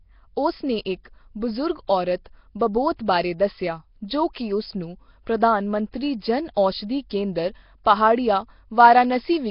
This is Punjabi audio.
ਉਸ ਨੇ ਇੱਕ ਬਜ਼ੁਰਗ ਔਰਤ ਬਬੌਤ ਬਾਰੇ ਦੱਸਿਆ ਜੋ ਕਿ ਉਸ ਨੂੰ ਪ੍ਰਧਾਨ ਮੰਤਰੀ ਜਨ ਔਸ਼ਧੀ ਕੇਂਦਰ, ਪਹਾੜੀਆ, ਵਾਰਾਣਸੀ